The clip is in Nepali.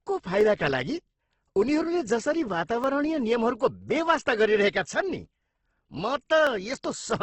फाइदाका लागि उनीहरूले जसरी वातावरणीय नियमहरूको बेवास्ता गरिरहेका छन् नि, म त यस्तो सहनै